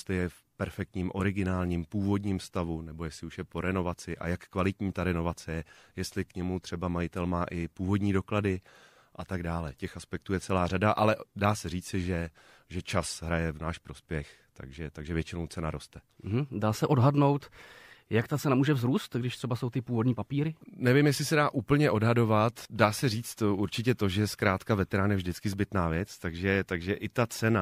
je v perfektním, originálním, původním stavu, nebo jestli už je po renovaci a jak kvalitní ta renovace je, jestli k němu třeba majitel má i původní doklady a tak dále. Těch aspektů je celá řada, ale dá se říci, že, že čas hraje v náš prospěch, takže, takže většinou cena roste. Mhm, dá se odhadnout, jak ta cena může vzrůst, když třeba jsou ty původní papíry? Nevím, jestli se dá úplně odhadovat. Dá se říct určitě to, že zkrátka veterán je vždycky zbytná věc, takže, takže i ta cena